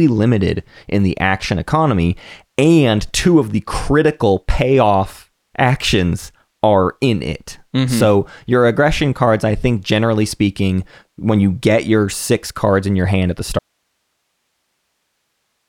limited in the action economy, and two of the critical payoff actions are in it. Mm-hmm. So your aggression cards, I think, generally speaking, when you get your six cards in your hand at the start